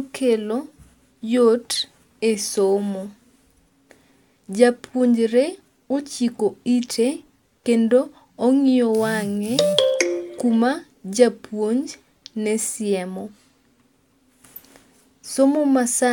kelo yot e somo. Japuonjre ochiko ite kendo ong'iyo wang'e kuma japuonj ne siemo. Somo ma